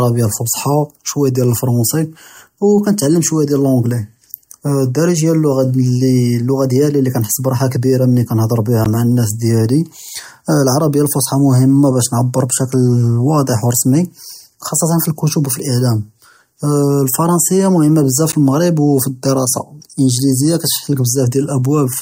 עֲרַבִּיָה פֻּסְחָא, שׁוּיָה דִּיַאל פְּרַנְסִי וְכַנְתַעַלַּם שׁוּיָה דִּיַאל אִינְגְּלִיזִי. דַּארְגְּיָה הַלּשׁוֹן לִי דִּיַאלִי, לִי כַּאנְחֵס בְּרָאחַה גְּדִיַּה מֶלִי כַּאנְהַדֶּר בִּיהَا מַעַ הַנָּאס דִּיַאלִי. עֲרַבִּיָה פֻּסְחָא מֻמְּכַּן בַּאש נְעַבְּר בִּשְׁكְל וָاضַח וְרָסְמִי, חַסָּא פִּי אֶלְכּוּתּוּב וְאֶלְאִלְעָאם. פְּרַנְסִיָה מֻמְּכַּן בְּזַאף פִּי מַרְכַּש וְפִי אֶלְדְרָאסַה. אִינְגְּלִיזִיָּה כְּתְחַלֶּק בְּזַאף דִּיַאל אֻלְבּוּاب פִּי